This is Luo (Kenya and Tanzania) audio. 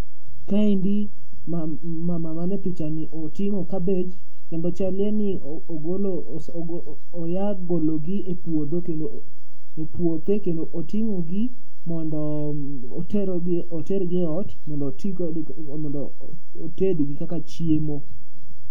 Ka endi mama ma ni e picha ni oting'o kabich kendo chal ni ogolo oya golo gi e puothe kendo oting'o gi mondo otero oter gi e ot mondo oti kod gi oted gi kaka chiemo.